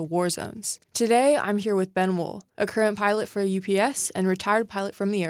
war zones. Today, I'm here with Ben Wohl, a current pilot for UPS and retired pilot from the Air